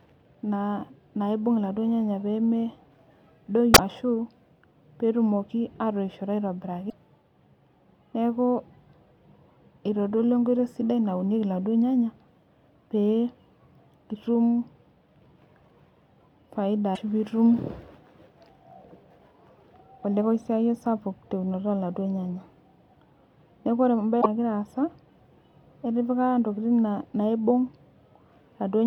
naibung' iladuo nyanya pemedoyio ashu petumoki atoishoto aitobiraki, neeku itodolua enkoitoi sidai naunieki iladuo nyanya, pee itum faida ashu pitum olekoisiayio sapuk teunoto oladuo nyanya. Neeku ore ebae nagira aasa, etipika intokiting naibung iladuo